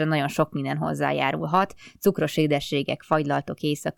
nagyon sok minden hozzájárulhat, cukros édességek, fagylaltok, éjszakai